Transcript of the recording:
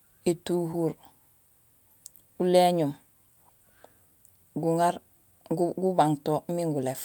étuhur, uléñum, guŋaar gubang to ming gulééf